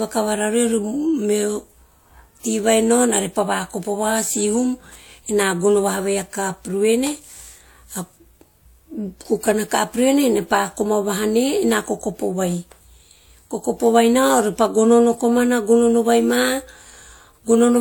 vakavara riori, meo tei vai nao na repa vakopa vaha sihum ena gono vaha a cup ruene, kukau a cup ruene ne pa koma vaha ne, ena kokopo vai, kokopo vai na ovepa gonono komana, gonono